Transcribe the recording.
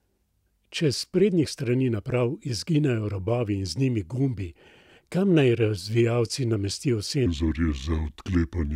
Če s sprednjih strani naprav izginejo robovi in z njimi gumbi, kam naj razvijalci namestijo senzorje za odklepanje